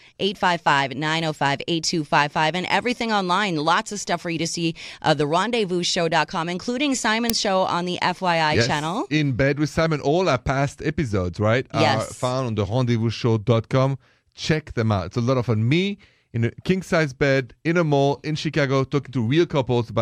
855 905 8255 and everything online. Lots of stuff for you to see. Uh, the Rendezvous Show.com, including Simon's show on the FYI yes, channel. In Bed with Simon. All our past episodes, right? Yes. Are found on the rendezvous show.com. Check them out. It's a lot of fun. Me, in a king size bed in a mall in Chicago talking to real couples about